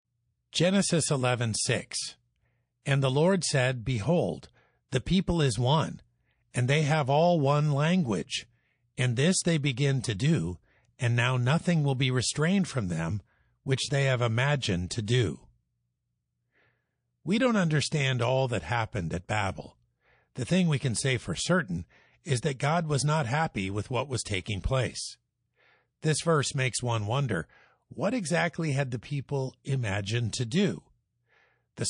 Genesis 11:6 And the Lord said, Behold, the people is one, and they have all one language, and this they begin to do, and now nothing will be restrained from them which they have imagined to do. We don't understand all that happened at Babel. The thing we can say for certain is that God was not happy with what was taking place. This verse makes one wonder what exactly had the people imagined to do? The